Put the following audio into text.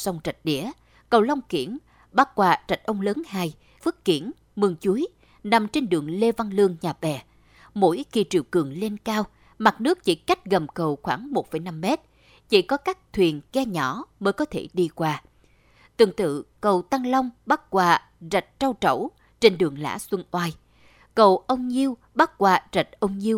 sông Trạch Đĩa, cầu Long Kiển Bác qua rạch ông lớn hai Phước Kiển, Mương Chuối nằm trên đường Lê Văn Lương nhà bè. Mỗi khi triều cường lên cao, mặt nước chỉ cách gầm cầu khoảng 1,5 mét, chỉ có các thuyền ghe nhỏ mới có thể đi qua. Tương tự, cầu Tăng Long bắc qua rạch trâu trẩu trên đường Lã Xuân Oai, cầu Ông Nhiêu bắc qua rạch Ông Nhiêu